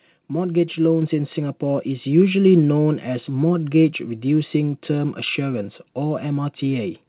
mortgage loan in Singapore is usually known as mortgage reducing term assurance or M R T A